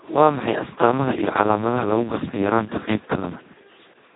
Waa maxay astamaha iyo calaamadaha lagu garto yaraanta qaybta labaad?